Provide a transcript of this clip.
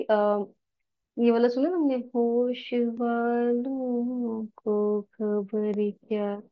आ, ये वाला सुना तुमने होश वालों को खबर क्या